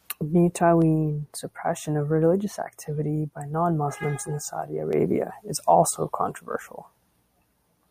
Mutaween suppression of religious activity by non-Muslims in Saudi Arabia is also controversial.